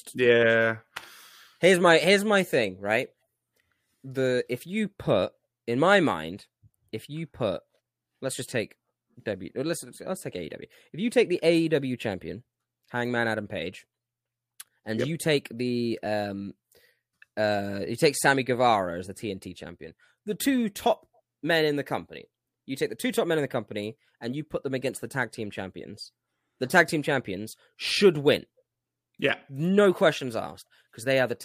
Yeah. Here's my here's my thing, right? The if you put in my mind, if you put let's just take W let's let's take AEW. If you take the AEW champion, Hangman Adam Page, and yep. you take the um uh you take Sammy Guevara as the TNT champion, the two top men in the company. You take the two top men in the company and you put them against the tag team champions. The tag team champions should win. Yeah. No questions asked because they are the